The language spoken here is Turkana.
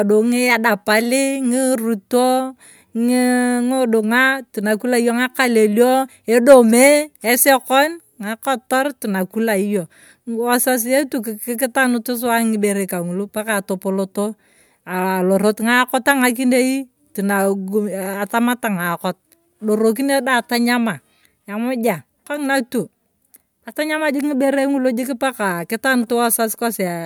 dong’i, edapal, ng’iirutio, ngii ng’idong’a tunakula hiyo ng’akalabio, edome, esekon, ng’akoton tunakula hiyo, wazazi wetu kiki tanut suwa angibere kangulo paka atopoloto alorot, ng’akot ang’akinei atamata ng’akot, idorokinio dai atanyama emuja, kongina tu, tanyama ng’iberei ng’ulu paka kitanut wazazi kosi